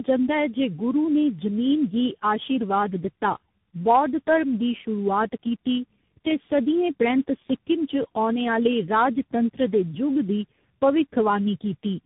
जंदा ऐ जे गुरु ने जमीन गी आशीर्वाद दित्ता, बौद्ध धर्म दी शुरुआत कीती ते सदियें परैंत्त सिक्किम च औने आह्‌‌‌ले राजतंत्र दे जुग दी भविक्खवाणी कीती।